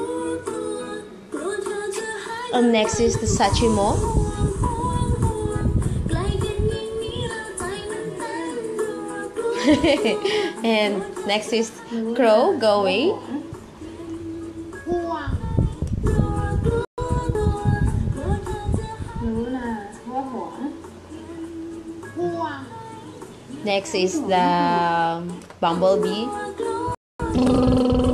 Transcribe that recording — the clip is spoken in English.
And next is the mo. and next is crow, go away. Next is the bumblebee.